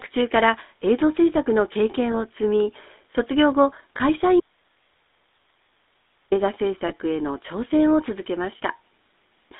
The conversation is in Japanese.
中から映像制作の経験を積み卒業後会社員映画制作への挑戦を続けました